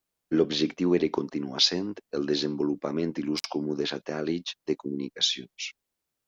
L'objectiu era i continua sent el desenvolupament i l'ús comú de satèl·lits de comunicacions.